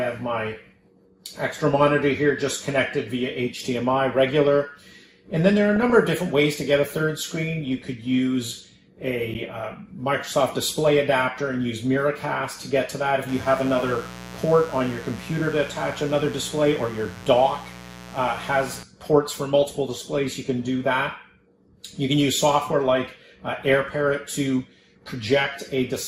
have my extra monitor here just connected via HDMI regular. And then there are a number of different ways to get a third screen. You could use a uh, Microsoft display adapter and use Miracast to get to that. If you have another port on your computer to attach another display or your dock uh, has ports for multiple displays, you can do that. You can use software like uh, AirParrot to project a